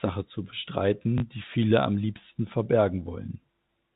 zu bestreiten, die viele am liebsten verbergen wollen.